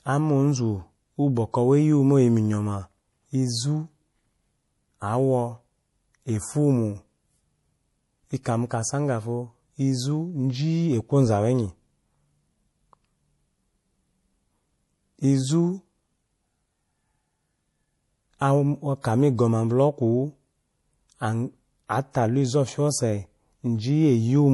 ama ozu wu bwɔkwɔ eyiwumo eyi minyo ma izu awo efuwmi ikamukasa gɔto izuji ekuozawu enyi izu akamigɔma bala okume atach izɔfi wose ji eyiwu